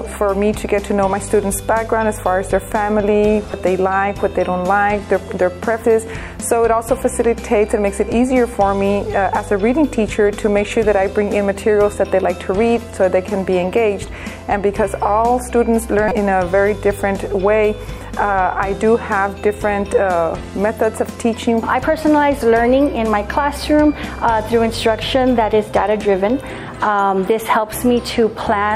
for me to get to know my students' background as far as their family, what they like, what they don't like, their, their preferences. So it also facilitates and makes it easier for me uh, as a reading teacher to make sure that I bring in materials that they like to read so they can be engaged and because all students learn in a very different way, uh, I do have different uh, methods of teaching. I personalize learning in my classroom uh, through instruction that is data-driven. Um, this helps me to plan